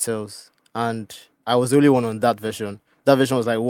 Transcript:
Tails. And I was the only one on that version. That version was like